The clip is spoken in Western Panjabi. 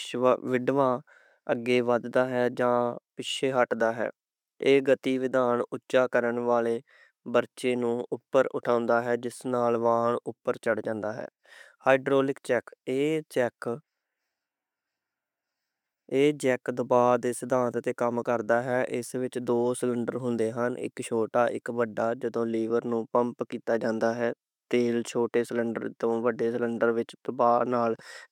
والا راڈ اگے واددا ہے جاں پِچھے ہٹدا ہے۔ ایہ گتی وِدان اوچا کرنے والے برچے نوں اوپر اٹھاؤندا ہے۔ ہائیڈرولک جیک دباؤ دے سدھانْت تے کم کردا ہے۔ اس وچ دو سلنڈر ہوندے ہن، اک چھوٹا تے اک وڈّا۔ جدوں لیور نوں پمپ کیتا جاندا ہے تیل چھوٹے سلنڈر توں وڈے سلنڈر وچ دباؤ نال